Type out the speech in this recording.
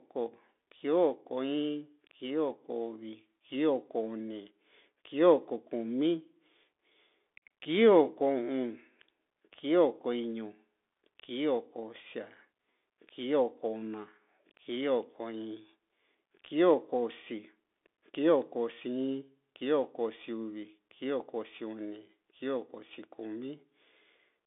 kii oko in, kii oko uvi, kii oko uni, kii oko uvi, kii oko uni, kii oko kumi, kii oko u´un, kii oko iñu, kii oko usia, kii oko una, kii oko íín, kii oko usi, kii oko usi in, kii oko usi uvi, kii oko usi uni, kii oko usi kumi,